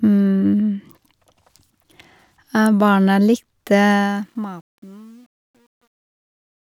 Barna likte maten i Tyrkia, det